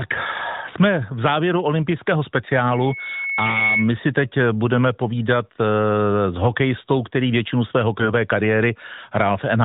Tak, jsme v závěru olympijského speciálu a my si teď budeme povídat eh, s hokejistou, který většinu své hokejové kariéry hrál v